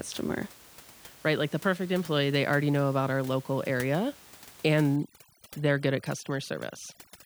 customer. Right, like the perfect employee, they already know about our local area and they're good at customer service.